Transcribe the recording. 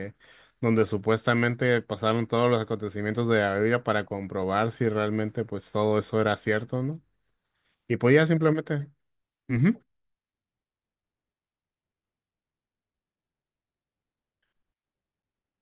donde supuestamente pasaron todos los acontecimientos de la Biblia para comprobar si realmente, pues, todo eso era cierto, ¿no? Y pues ya simplemente. ujú.